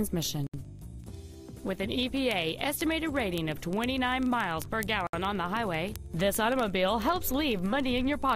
transmission. With an EPA estimated rating of 29 miles per gallon on the highway, this automobile helps leave money in your